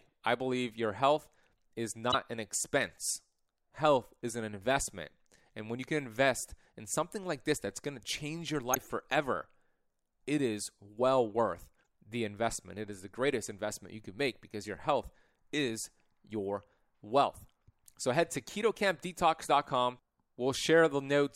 I believe your health is not an expense, health is an investment. And when you can invest in something like this that's going to change your life forever, it is well worth the investment. It is the greatest investment you could make because your health is your wealth. So head to ketokampdetox.com We'll share the notes,